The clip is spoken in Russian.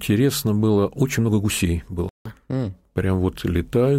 интересно было, очень много гусей было. Mm. Прям вот летают,